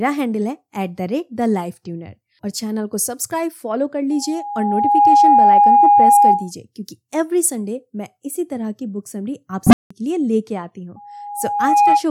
handle है at the rate the life tuner और channel को सब्सक्राइब फॉलो कर लीजिए और नोटिफिकेशन बेल आइकन को प्रेस कर दीजिए क्योंकि एवरी संडे मैं इसी तरह की बुक समरी आप के लिए लेके आती हूँ सो so, आज का शो